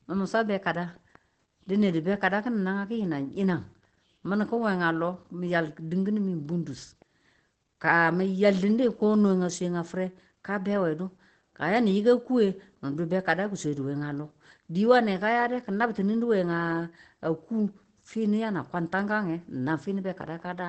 mi̱n mi̱ swa be kada dine be kada ki̱nin nagangu yinang yinang min we ki̱n we a lo mi yal dinkin mi ng bundus. ka mi yal dinde kono a swe a fere ka bemine du. ka ya niyika ku nge ni du beka ki̱ sweda a lo. diwu a ne ka yade ki nabtinin we a ku finu ni kwa tanka nge na fi bekada ka